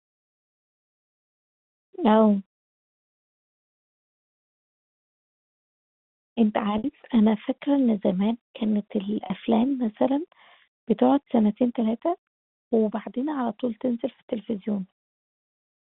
اه انت عارف انا فاكره ان زمان كانت الافلام مثلا بتقعد سنتين ثلاثه وبعدين على طول تنزل في التلفزيون